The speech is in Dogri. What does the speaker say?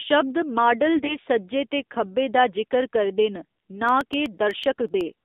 शब्द माडल दे सज्जे ते खब्बे दा जिकर करदे न, नां के दर्शक दे।